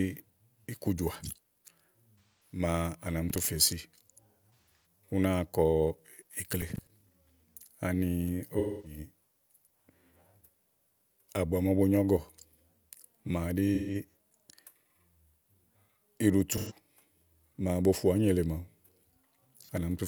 iku jɔ̀à màa à nà mi tu fè si, ú náa kɔ ikle ani àbua màa ówó bo nyo ɔ̀gɔ̀ màaɖi iɖu tu màa bu fù ányi èle màawu à nà mi tu